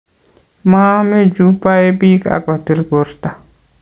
maame chu bae bik ak kotil borto